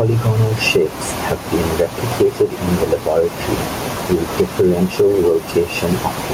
Polygonal shapes have been replicated in the laboratory through differential rotation of